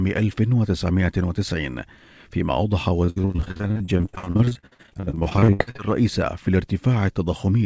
1990 فيما أوضح وزير الخزانة جيم تشالمرز أن المحركات الرئيسة في الارتفاع التضخمي